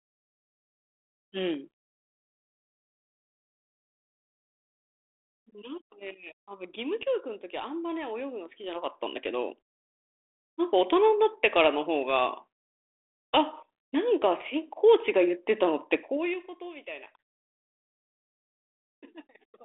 うん。なんかね、多分義務教育の時はあんまね、泳ぐの好きじゃなかったんだけど、なんか大人になってからの方が、あ、なんかせコーチが言ってたのってこういうことみたいな。